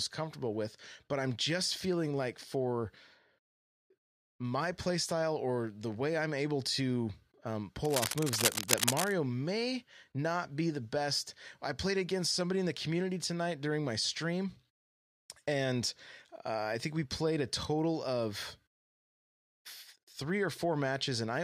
comfortable with, but I'm just feeling like for my playstyle or the way I'm able to um, pull off moves that that Mario may not be the best. I played against somebody in the community tonight during my stream, and uh, I think we played a total of three or four matches and I